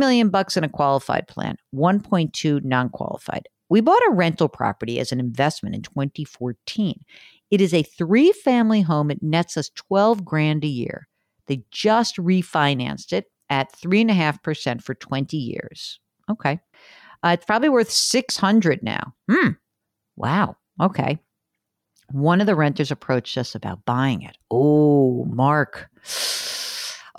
million bucks in a qualified plan, 1.2 non-qualified. We bought a rental property as an investment in 2014. It is a three-family home. It nets us 12 grand a year. They just refinanced it at 3.5% for 20 years. Okay. Uh, it's probably worth 600 now. Hmm. Wow. Okay. One of the renters approached us about buying it. Oh, Mark.